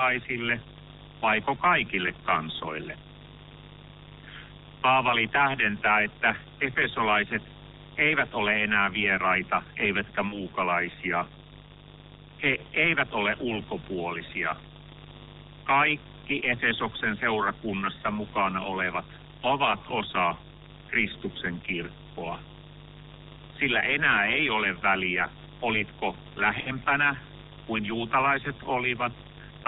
juutalaisille vaiko kaikille kansoille? Paavali tähdentää, että efesolaiset eivät ole enää vieraita, eivätkä muukalaisia. He eivät ole ulkopuolisia. Kaikki Efesoksen seurakunnassa mukana olevat ovat osa Kristuksen kirkkoa. Sillä enää ei ole väliä, olitko lähempänä kuin juutalaiset olivat